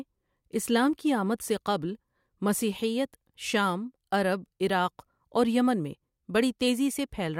اسلام کی آمد سے قبل مسیحیت شام عرب عراق اور یمن میں بڑی تیزی سے پهیل